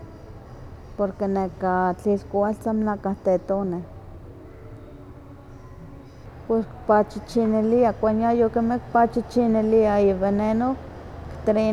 porque neka tlilkowatl san melahka tetoneh. Pus kpachichiniliah, kpachichiniliah iveneno ktrinia